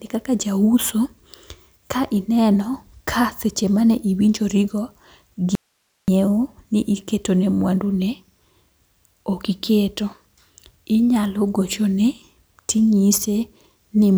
kaka jauso ka ineno ka seche ma ne iwinjorigo gi janyieo ni iketone mwanduni okiketo inyalo gochone ting'ise ni